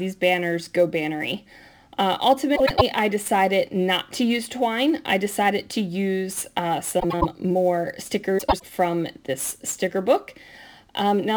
these banners go bannery? Uh, ultimately, I decided not to use twine. I decided to use uh, some more stickers from this sticker book. Um, now,